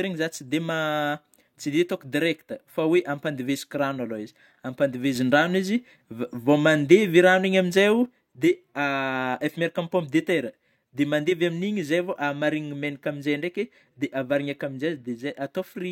regny zaho tsy tsy dia itako direct, fa hoe ampandeveziko ragno alôha izy ampadevizin-dragno izy ih, vao mandevy ragno iny amin'izay oh de efa miaraka amin'ny pomme de terre, de mandevy amin'igny zay vô amarigniny menaka amzay ndraiky, dia avarina akao amin' zay izy de zay atao